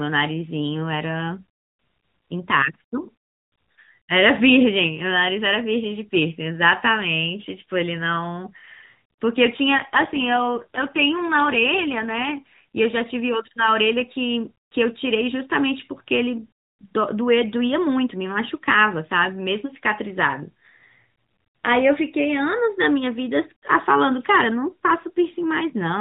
meu narizinho era intacto. Era virgem, meu nariz era virgem de piercing, exatamente. Tipo, ele não. Porque eu tinha, assim, eu, eu tenho um na orelha, né? E eu já tive outro na orelha que, que eu tirei justamente porque ele do, doe- doía muito, me machucava, sabe? Mesmo cicatrizado. Aí eu fiquei anos da minha vida a- falando, cara, não faço piercing mais, não,